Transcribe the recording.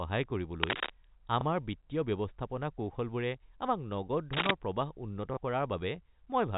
সহায় কৰিবলৈ আমাৰ বিত্তীয় ব্যৱস্থাপনা কৌশলবোৰে আমাৰ নগদ ধনৰ প্ৰৱাহ উন্নত কৰা বাবে মই